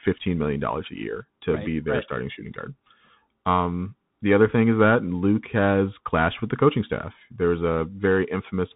$15 million a year to right, be their right. starting shooting guard. Um, the other thing is that Luke has clashed with the coaching staff. There was a very infamous